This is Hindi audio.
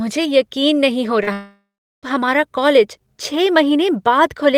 मुझे यकीन नहीं हो रहा हमारा कॉलेज छः महीने बाद